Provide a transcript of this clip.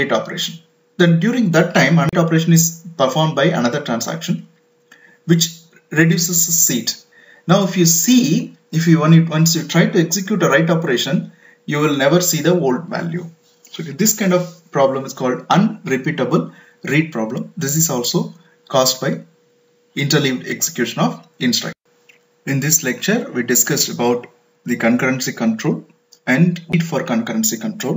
operation. Then during that time, another operation is performed by another transaction, which reduces the seat. Now, if you see, if you want it, once you try to execute a write operation, you will never see the old value. So this kind of problem is called unrepeatable read problem. This is also caused by interleaved execution of instruction. In this lecture, we discussed about the concurrency control and need for concurrency control.